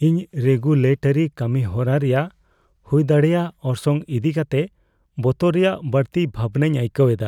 ᱤᱧ ᱨᱮᱜᱩᱞᱮᱴᱚᱨᱤ ᱠᱟᱹᱢᱤᱦᱚᱨᱟ ᱨᱮᱭᱟᱜ ᱦᱩᱭᱫᱟᱲᱮᱭᱟᱜ ᱚᱨᱥᱚᱝ ᱤᱫᱤ ᱠᱟᱛᱮ ᱵᱚᱛᱚᱨ ᱨᱮᱭᱟᱜ ᱵᱟᱹᱲᱛᱤ ᱵᱷᱟᱵᱽᱱᱟᱧ ᱟᱹᱭᱠᱟᱹᱣ ᱮᱫᱟ